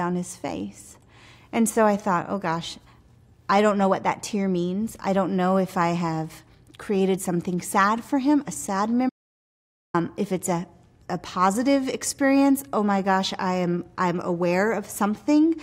down his face. And so I thought, oh gosh, I don't know what that tear means. I don't know if I have created something sad for him, a sad memory, um, if it's a a positive experience. Oh my gosh, I am I'm aware of something.